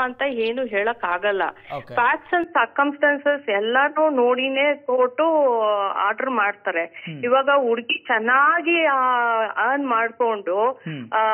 ಅಂತ ಏನು ಹೇಳಕ್ ಆಗಲ್ಲ ಫ್ಯಾಕ್ಟ್ಸ್ ಅಂಡ್ ಸರ್ಕಮ್ಸ್ಟೆನ್ಸಸ್ ಎಲ್ಲಾನು ನೋಡಿನೇ ಕೊಟ್ಟು ಆರ್ಡರ್ ಮಾಡ್ತಾರೆ ಇವಾಗ ಹುಡುಗಿ ಚೆನ್ನಾಗಿ ಅರ್ನ್ ಮಾಡ್ಕೊಂಡು